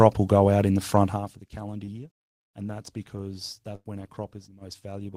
crop will go out in the front half of the calendar year, and that's because that's when our crop is the most valuable.